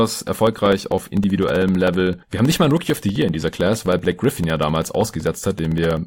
erfolgreich auf individuellem Level. Wir haben nicht mal Rookie of the Year in dieser Class, weil Blake Griffin ja damals ausgesetzt hat, den wir